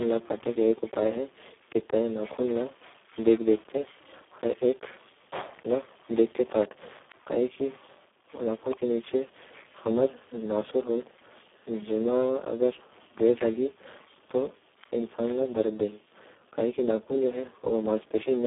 ल कटे के उपाय है कि तय पहिले। नाखून ल देख देख के नेलकटर से काट आऊ। ब्लेड से काटे वक्त सावधानी बरत। आऊ नाखून ल कटे के बाद ओला